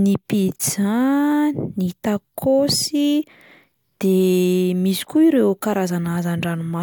ny pizza, ny tacos i, de misy koa ireo karazana hazan-dranomasina